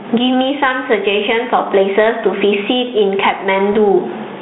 give me some suggestion for places to visit in Kathmandu